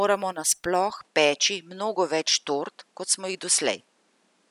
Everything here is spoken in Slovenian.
moramo nasploh peči mnogo več tort, kot smo jih doslej!